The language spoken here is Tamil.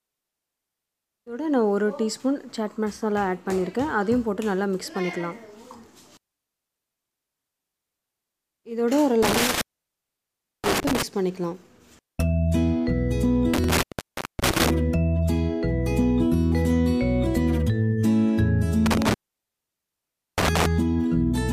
இதோட நான் ஒரு டீஸ்பூன் சாட் மசாலா ஆட் பண்ணியிருக்கேன் அதையும் போட்டு நல்லா மிக்ஸ் பண்ணிக்கலாம் இதோட ஒரு மிக்ஸ் பண்ணிக்கலாம்